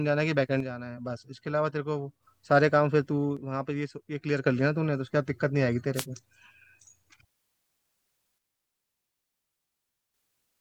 जाना है कि बैक एंड जाना है बस इसके अलावा तेरे को सारे काम फिर तू वहाँ पे ये ये क्लियर कर लिया ना तूने तो उसके बाद दिक्कत नहीं आएगी तेरे को